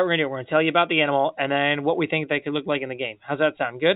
we're gonna do: we're gonna tell you about the animal and then what we think they could look like in the game. How's that sound? Good.